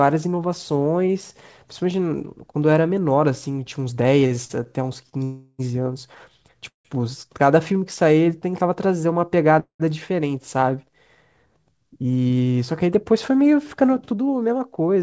várias inovações, principalmente n- quando eu era menor, assim, tinha uns 10 até uns 15 anos. Tipo, os- cada filme que saía, ele tentava trazer uma pegada diferente, sabe? E só que aí depois foi meio ficando tudo a mesma coisa,